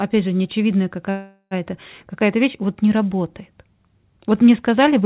опять же неочевидная какая-то какая вещь вот не работает. Вот мне сказали